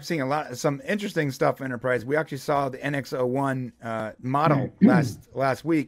seeing a lot of some interesting stuff. Enterprise. We actually saw the NX-01 uh, model last last week